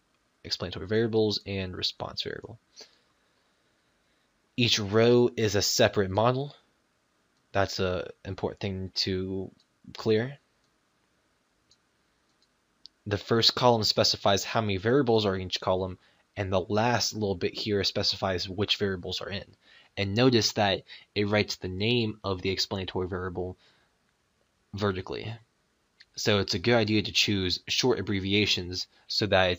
explanatory variables, and response variable. Each row is a separate model. That's an important thing to clear. The first column specifies how many variables are in each column, and the last little bit here specifies which variables are in. And notice that it writes the name of the explanatory variable vertically so it's a good idea to choose short abbreviations so that